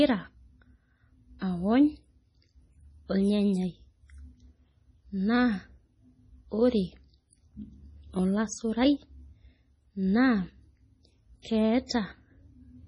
aony ornyanyai. Naa ore olasurai, naa keeta